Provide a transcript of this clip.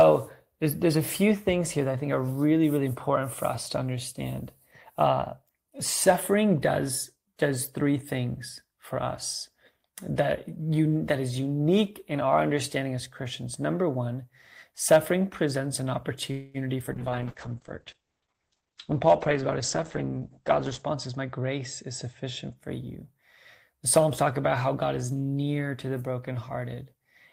so there's, there's a few things here that I think are really, really important for us to understand. Uh, suffering does does three things for us that you that is unique in our understanding as Christians. Number one, suffering presents an opportunity for divine comfort. When Paul prays about his suffering, God's response is, My grace is sufficient for you. The Psalms talk about how God is near to the brokenhearted.